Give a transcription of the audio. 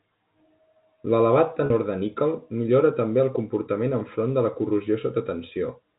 L'elevat tenor de níquel millora també el comportament enfront de la corrosió sota tensió.